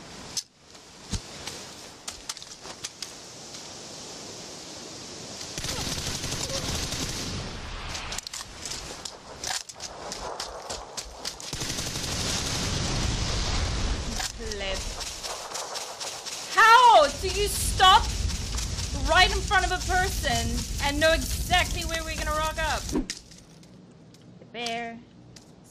How do you stop right in front of a person and know exactly where we're gonna rock up. The bear